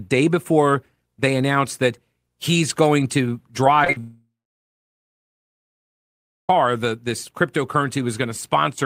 day before they announced that he's going to drive car the this cryptocurrency was going to sponsor